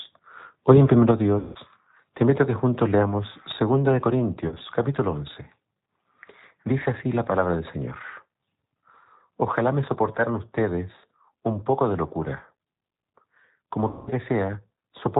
Hoy en Primero Dios te invito a que juntos leamos 2 de Corintios capítulo 11. Dice así la palabra del Señor. Ojalá me soportaran ustedes un poco de locura. Como que sea,